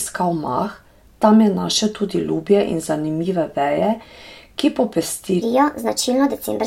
iskal mah, tam je našel tudi lubje in zanimive veje, ki popestrijo značilno decembrsko